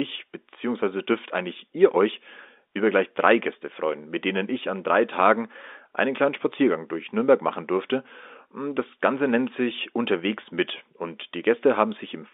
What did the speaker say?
ich, beziehungsweise dürft eigentlich ihr euch, über gleich drei Gäste freuen, mit denen ich an drei Tagen einen kleinen Spaziergang durch Nürnberg machen durfte. Das Ganze nennt sich Unterwegs mit und die Gäste haben sich im